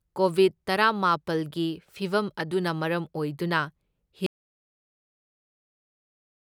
ꯀꯣꯕꯤꯗ ꯇꯔꯥꯃꯥꯄꯜꯒꯤ ꯐꯤꯚꯝ ꯑꯗꯨꯅ ꯃꯔꯝ ꯑꯣꯏꯗꯨꯅ